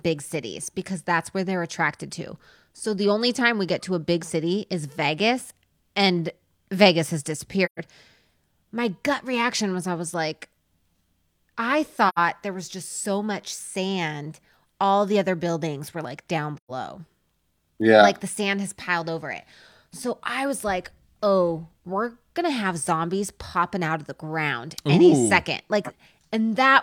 big cities because that's where they're attracted to. So the only time we get to a big city is Vegas and Vegas has disappeared. My gut reaction was I was like I thought there was just so much sand. All the other buildings were like down below. Yeah. Like the sand has piled over it. So I was like, "Oh, we're gonna have zombies popping out of the ground any Ooh. second. Like, and that